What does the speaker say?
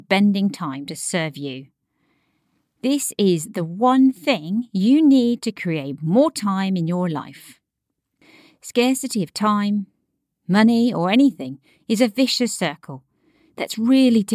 bending time to serve you? This is the one thing you need to create more time in your life. Scarcity of time, money, or anything is a vicious circle that's really